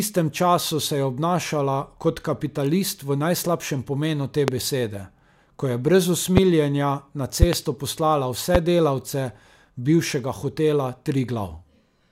tistem času se je obnašala kot kapitalist v najslabšem pomenu te besede, ko je brez usmiljenja na cesto poslala vse delavce bivšega hotela Triglav.